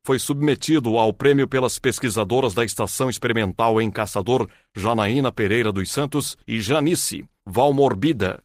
foi submetido ao prêmio pelas pesquisadoras da Estação Experimental em Caçador Janaína Pereira dos Santos e Janice Valmorbida,